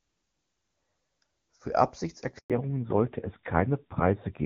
Für Absichtserklärungen sollte es keine Preise